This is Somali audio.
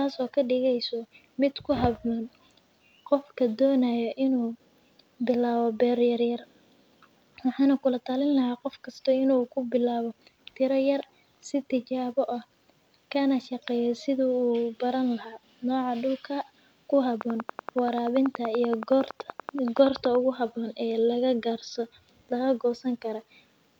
taaas oo ka digsoh mid ku habon, qofka dinayoh inu bilawo bar yar yar, waxah kula talini lahay qofkasto inu ku nilawo, tira yar sii tijawa oo ah kana shaqayoh sida u ubarani lahay noca dulka, ku habon warawinta iyo gorta gorta ogu habon aa laga gosanikaro